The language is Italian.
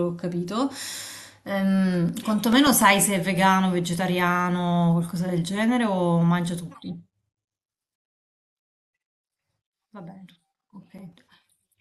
che ho capito, ehm, quantomeno sai se è vegano, vegetariano, qualcosa del genere o mangia tutti. Va bene, ok.